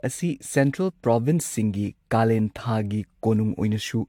ꯑꯁꯤ ꯁꯦꯟꯇ꯭ꯔꯦꯜ ꯄ꯭ꯔꯣꯕꯤꯟꯁꯁꯤꯡꯒꯤ ꯀꯥꯂꯦꯟꯊꯥꯒꯤ ꯀꯣꯅꯨꯡ ꯑꯣꯏꯅꯁꯨ